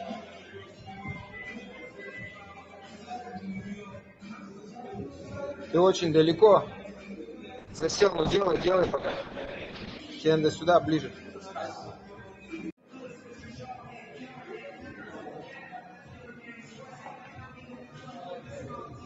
Ты очень далеко засел, но делай, делай пока. Тебе надо сюда ближе.